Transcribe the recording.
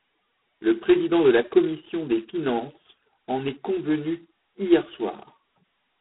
Le président de la commission des finances en est convenu hier soir.